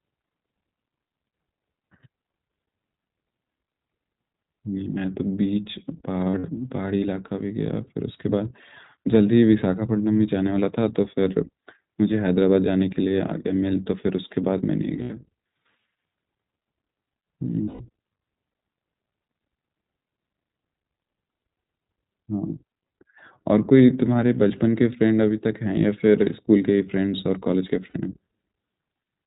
नहीं, मैं तो बीच पहाड़ पहाड़ी इलाका भी गया फिर उसके बाद जल्दी ही विशाखापट्टनम भी जाने वाला था तो फिर मुझे हैदराबाद जाने के लिए आ गया मिल तो फिर उसके बाद मैं नहीं गया हम्म, हाँ और कोई तुम्हारे बचपन के फ्रेंड अभी तक हैं या फिर स्कूल के ही फ्रेंड्स और कॉलेज के फ्रेंड हैं